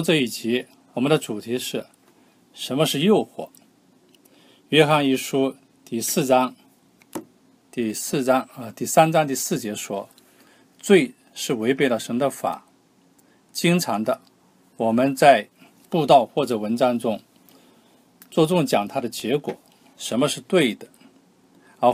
这一集，我们的主题是什么是诱惑。约翰一书第四章，第四章啊，第三章第四节说，罪是违背了神的法，经常的。我们在布道或者文章中着重讲它的结果，什么是对的，而